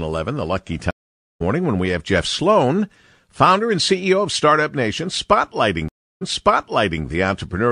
7:11, the lucky time morning when we have Jeff Sloan, founder and CEO of Startup Nation, spotlighting the entrepreneurial